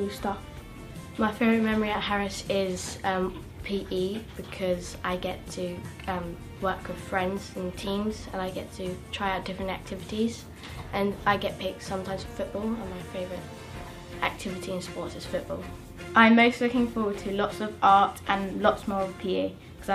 new stuff. My favourite memory at Harris is um, PE because I get to um, work with friends and teams and I get to try out different activities and I get picked sometimes for football and my favourite activity in sports is football. I'm most looking forward to lots of art and lots more of PE because I